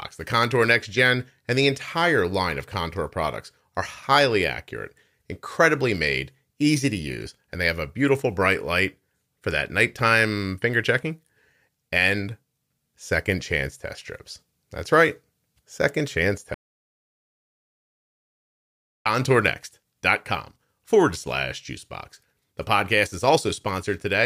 The Contour Next Gen and the entire line of Contour products are highly accurate, incredibly made, easy to use, and they have a beautiful bright light for that nighttime finger checking and second chance test strips. That's right, second chance test Contour Next patreon.com forward slash juicebox. The podcast is also sponsored today